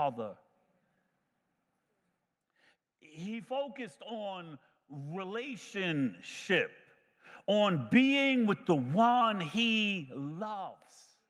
Father he focused on relationship, on being with the one he loves.